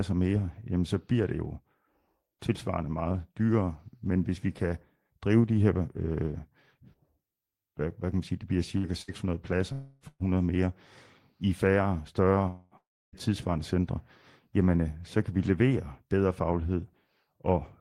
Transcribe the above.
mere, jamen så bliver det jo tilsvarende meget dyrere. Men hvis vi kan drive de her, øh, hvad, hvad kan man sige, det bliver cirka 600 pladser, får 100 mere, i færre, større tidsvarende centre, jamen øh, så kan vi levere bedre faglighed og